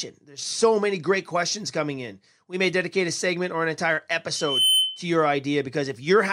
there's so many great questions coming in we may dedicate a segment or an entire episode to your idea because if you're